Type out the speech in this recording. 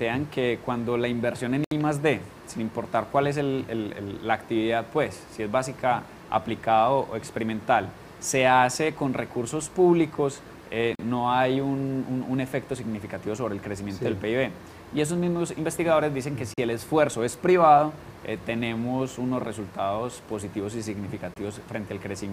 que cuando la inversión en I+.D., sin importar cuál es la actividad, pues, si es básica, aplicado o experimental se hace con recursos públicos, eh, no hay un, efecto significativo sobre el crecimiento del PIB. Y esos mismos investigadores dicen que si el esfuerzo es privado, eh, tenemos unos resultados positivos y significativos frente al